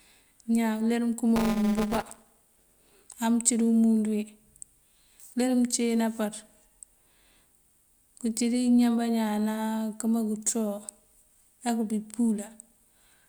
Ñaan uler wí mënkëmook mbúka amëcí dí umundu wí uler wí cí nápaţ këcí dí iñan bañaan áa këma këţoo akëbí puula.